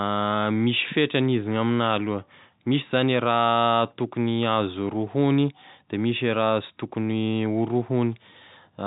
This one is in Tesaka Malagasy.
misy fetrany izy gn'amignahy aloha, misy zany e raha tokony azo rohogny misy e raha sy tokony ho rohogny,